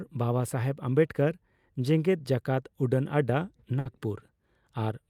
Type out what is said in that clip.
ᱵᱟᱵᱟᱥᱟᱦᱮᱵ ᱚᱢᱵᱮᱰᱠᱚᱨ ᱡᱮᱜᱮᱫ ᱡᱟᱠᱟᱛ ᱩᱰᱟᱹᱱ ᱟᱰᱟ, ᱱᱟᱜᱯᱩᱨ ᱟᱨ